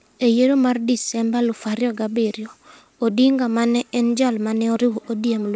E yiero mar Desemba 2007, Odinga, ma ne en jal ma ne riwo ODM